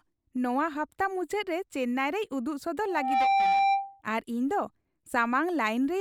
ᱱᱚᱶᱟ ᱦᱟᱯᱛᱟ ᱢᱩᱪᱟᱹᱫ ᱨᱮ ᱪᱮᱱᱱᱟᱭ ᱨᱮᱭ ᱩᱫᱩᱜ ᱥᱚᱫᱚᱨ ᱞᱟᱹᱜᱤᱫᱚᱜ ᱠᱟᱱᱟ ᱟᱨ ᱤᱧ ᱫᱚ ᱥᱟᱢᱟᱝ ᱞᱟᱭᱤᱱ